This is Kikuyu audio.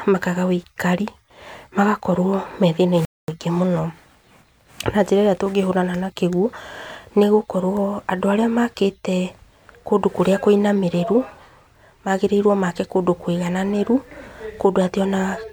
makaga wĩikari, magakorwo me thĩna-inĩ mwĩngĩ mũno. Na njĩra ĩrĩa tũngĩhũrana na kĩguũ nĩ gũkorwo andũ arĩa makĩte kũndũ kũrĩa kwĩnamĩrĩru, magĩrĩirwo make kũndũ kwĩgananĩru, kũndũ atĩ ona